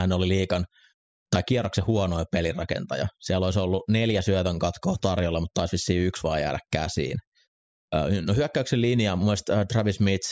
hän oli liikan tai kierroksen huonoin pelirakentaja. Siellä olisi ollut neljä syötön katkoa tarjolla, mutta taisi vissiin yksi vaan jäädä käsiin. No hyökkäyksen linja, mun mielestä Travis Smith